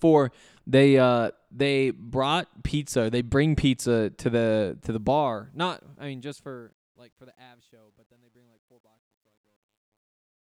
before. They uh, they brought pizza. They bring pizza to the to the bar. Not, I mean, just for like for the Av show. But then they bring like four boxes, so I go up and eat some of it.